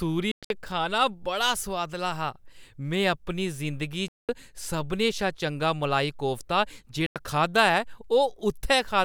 मसूरी च खाना बड़ा सुआदला हा। में अपनी जिंदगी सभनें शा चंगा मलाई कोफ्ता जेह्‌ड़ा खाद्धा ऐ ओह् उत्थै